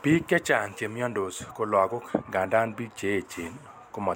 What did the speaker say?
Biik chechang' cnemyondos ko lagok, ngandan biik cheyechen